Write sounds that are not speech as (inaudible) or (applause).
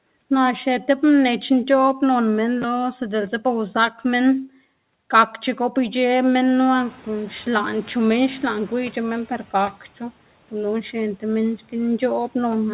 (noise) naꞌ xne tib mnec̲h̲ nc̲h̲oꞌb non minn lo si diꞌltse be uzak minn gakdc̲h̲e gobic̲h̲e minnu aunque xlaꞌn chu minn xlaꞌn gwiyc̲h̲e minn per gakdchu gununa xnená ti minn xki nc̲h̲oꞌb nonma.